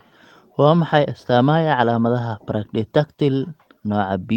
Waa maxay astamaha iyo calaamadaha Brachydactyly nooca B?